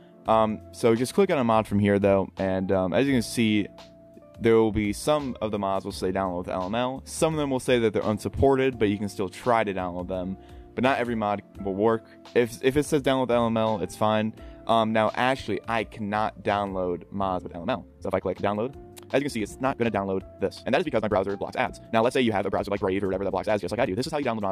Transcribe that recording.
Um, so just click on a mod from here though, and um, as you can see, there will be some of the mods will say download with LML. Some of them will say that they're unsupported, but you can still try to download them. But not every mod will work. If, if it says download LML, it's fine. Um, now, actually, I cannot download mods with LML. So if I click download, as you can see, it's not going to download this. And that is because my browser blocks ads. Now, let's say you have a browser like Brave or whatever that blocks ads just like I do. This is how you download mods